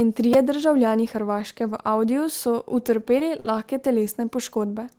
in trije državljani Hrvaške v audiju so utrpeli lahke telesne poškodbe.